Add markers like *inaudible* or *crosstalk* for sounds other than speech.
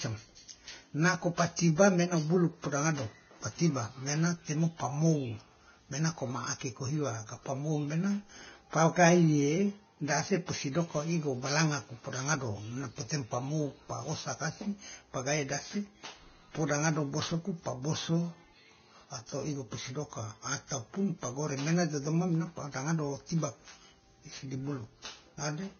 nako pa tiba mena o bulu poda ngado pa tiba mena temo pa mou mena koma ake ko hiwa kapa mou mena pao kahiye de ase posi doko igo balangaku poda ngado mena po temo pa mou pa wosa kasi pagae dasi *noise* poda ngado bosoku pa boso *hesitation* atau igo posi doka ataupun pa goreng maena idodoma mena poda ngado tibaku isi di bulu *noise*